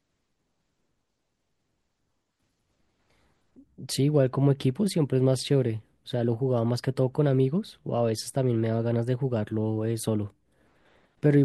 Sí, igual como equipo siempre es más chévere. O sea, lo jugaba más que todo con amigos o a veces también me daba ganas de jugarlo eh, solo. Pero